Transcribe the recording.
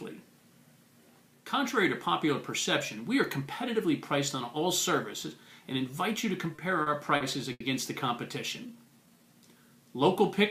Contrary to popular perception, we are competitively priced on all services and invite you to compare our prices against the competition. Local pickup